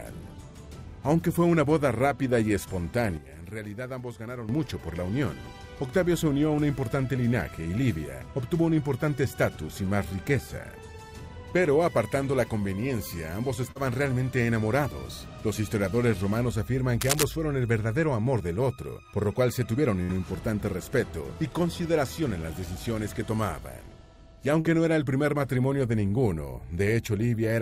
Aunque fue una boda rápida y espontánea, en realidad ambos ganaron mucho por la unión. Octavio se unió a un importante linaje y Livia obtuvo un importante estatus y más riqueza. Pero apartando la conveniencia, ambos estaban realmente enamorados. Los historiadores romanos afirman que ambos fueron el verdadero amor del otro, por lo cual se tuvieron un importante respeto y consideración en las decisiones que tomaban. Y aunque no era el primer matrimonio de ninguno, de hecho Livia era